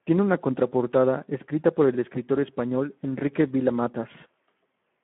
Tiene una contraportada escrita por el escritor español Enrique Vila-Matas.